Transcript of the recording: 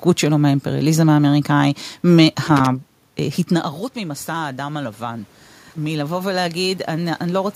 שלו מהאימפריאליזם האמריקאי, מה... התנערות ממסע האדם הלבן. מלבוא ולהגיד, אני, אני לא